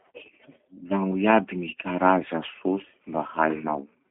Volagno iaby gny karaza sôsy mba hainao.